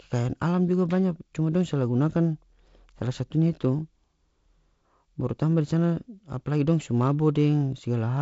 kekayaan alam juga cuma dong sala gunakan sala satunya itu baru tamba di sana apalagi dong su mabo deng segala hal